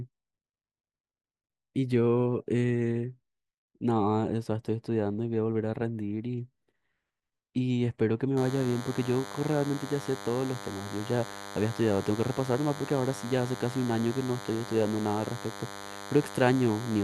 Y yo, eh, nada, eso estoy estudiando y voy a volver a rendir y... Y espero que me vaya bien porque yo co- realmente ya sé todos los temas. Yo ya había estudiado, tengo que repasar nomás porque ahora sí ya hace casi un año que no estoy estudiando nada al respecto. Pero extraño,